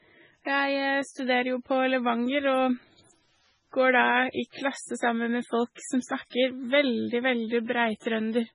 Jeg studerer jo på Levanger og går da i klasse sammen med folk som snakker veldig, veldig brei-trønder.